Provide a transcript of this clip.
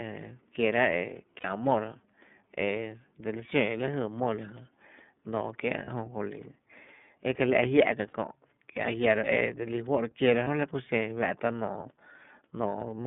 e e kieráá’ e dsel xóó la jy mó lajy nóoó kiéé’ ajonjolí e kiela’ jia’ ka kö’ a jiaro’ dse lí juó’ re kiera jö la ku xen e fá’ta’ nóoó nóoó